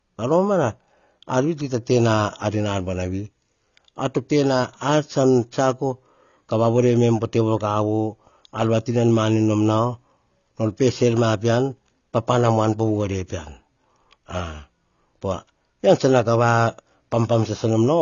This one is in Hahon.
Pa romana, ar vi to kita ar buar na vi, ar to te na ar tsan tsiako ka va vore me te po kauvo, ar va ti nan manin nom nau tsan se me nor ma pian pa pana muan po vore pean. Ah po wa yian tsa na ka pam pam sa sa nom nau,